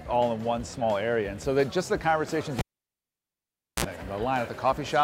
all in one small area. And so that just the conversations the, the line at the coffee shop,